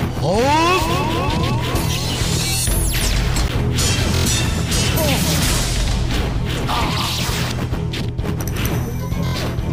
好。